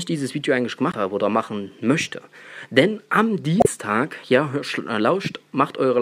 ich dieses Video eigentlich gemacht habe oder machen möchte. Denn am Dienstag, ja, äh, lauscht, macht eure